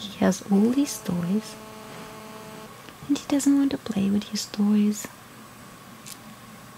He has all these toys. And he doesn't want to play with his toys.